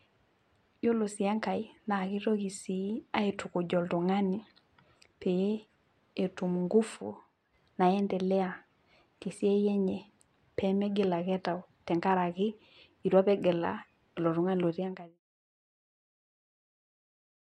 yiolo sii enkae naa kitoki aitukuj oltungani pee etum ngufu naendelea tesiai enye pemegila ake tau tenkaraki eitu apa egelu ilo tungani otii nekatini nagirae ainosie.